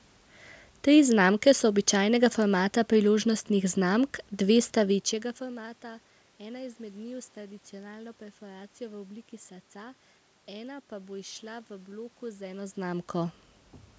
Tri znamke so običajnega formata priložnostnih znamk, dve sta večjega formata, ena izmed njiju s tradicionalno perforacijo v obliki srca, ena pa bo izšla v bloku z eno znamko.